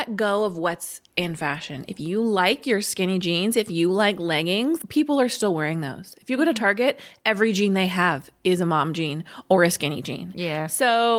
go of what's in fashion. If you like your skinny jeans, if you like leggings, people are still wearing those. If you go to mm-hmm. Target, every jean they have is a mom jean or a skinny jean. Yeah. So